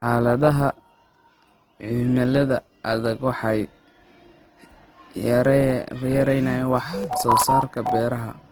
Xaaladaha cimilada adag waxay yareeyaan wax soo saarka beeraha.